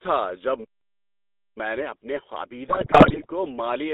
تھا جب میں نے اپنے خوابیدہ گاڑی کو مالی